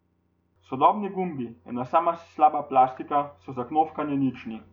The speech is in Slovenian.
Sodobni gumbi, ena sama slaba plastika, so za knofkanje nični.